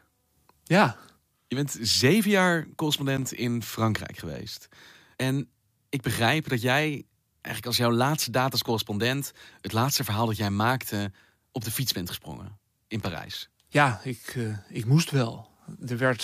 Ja. Je bent zeven jaar correspondent in Frankrijk geweest. En ik begrijp dat jij eigenlijk als jouw laatste daad als correspondent... het laatste verhaal dat jij maakte op de fiets bent gesprongen in Parijs. Ja, ik, eh, ik moest wel. Er werd,